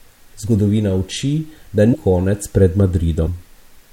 Zgodovina uči, da konec pred Madridom.